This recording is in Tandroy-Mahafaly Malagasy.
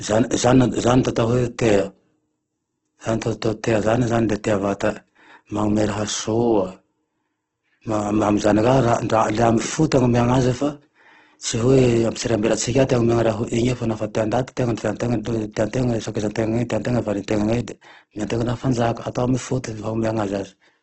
Zany, zane ty atao hoe tea, ny antone atao tea zao zane le tea vatae, manome raha soa, amy zanake dra le amy fo ty anome aze fa tsy hoe ame fiatsara-belatsihy ka ty hanome raha hoy ine fa naha tean-daty tena le teatena isaky zetemo, teantena valintena ine de omeantena, omeantena fanjaka atao ame fo ty fanomezantena aze